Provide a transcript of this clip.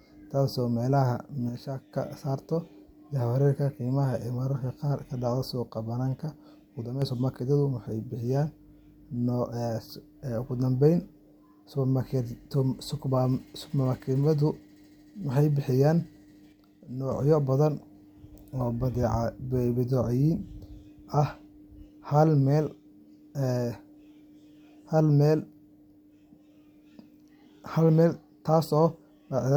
taasoo meesha ka saarta jahwareerka qiimaha ee mararka qaar ka dhaca suuqa banaanka. Ugu dambeyn, supermarket-yadu waxay bixiyaan noocyo badan oo badeecooyin ah hal meel, taasoo badbaadisa